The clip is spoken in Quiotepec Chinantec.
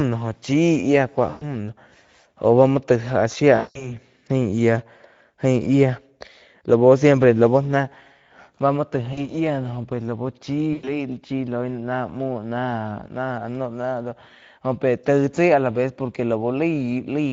no chía yía cúa müh noh aú báh muo taíg áh shía yiá, jain yía lu siempre laú náh bá muo tai ain yiá lau chí laig na náh muó na-na- áh no ná áh ló jo pé taig chái a la vez por que lau laí